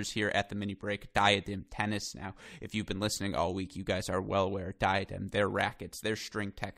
here at the mini break, Diadem Tennis. Now, if you've been listening all week, you guys are well aware Diadem, their rackets, their string